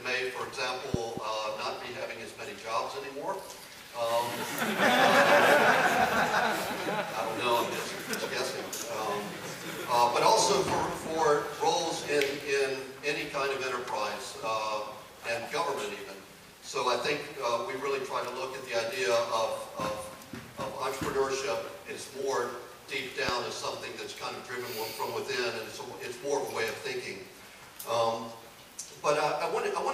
may, for example, uh, not be having as many jobs anymore. Um, I don't know, I'm just, just guessing. Um, uh, but also for, for roles in, in any kind of enterprise. Uh, and government even. So I think uh, we really try to look at the idea of, of, of entrepreneurship is more deep down as something that's kind of driven from within, and it's, a, it's more of a way of thinking. Um, but I, I, wanted, I wanted